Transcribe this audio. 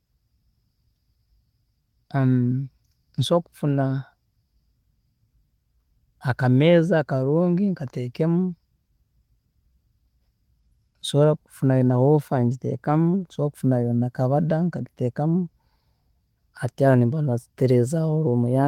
nsobola kufuna akameeza akalungi nkateekemu, nosobola kufuna na huufa ngiteekemu, nsobola kufuna na kabada nkagiteekamu, hati aho nimba nasemeza room yange